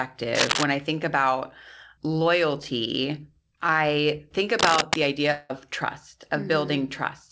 perspective, when I think about loyalty, I think about the idea of trust, of mm-hmm. building trust.